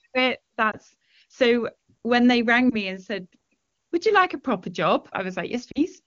know it that's so when they rang me and said would you like a proper job i was like yes please